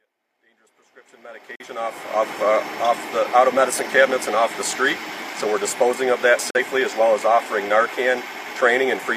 get dangerous prescription medication off, off, uh, off the, out of medicine cabinets and off the street. So we're disposing of that safely as well as offering Narcan training and free